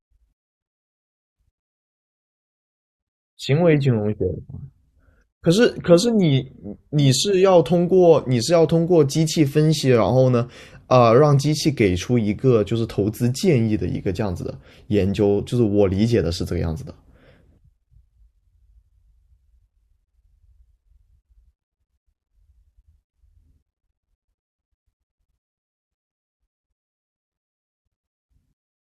行为金融学。可是，可是你你是要通过你是要通过机器分析，然后呢，啊，让机器给出一个就是投资建议的一个这样子的研究，就是我理解的是这个样子的。